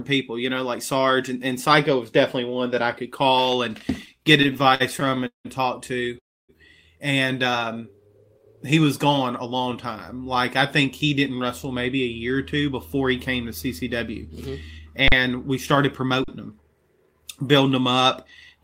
people, you know, like Sarge and, and, Psycho was definitely one that I could call and get advice from and talk to. And um, he was gone a long time. Like I think he didn't wrestle maybe a year or two before he came to CCW, mm-hmm. and we started promoting him, building him up,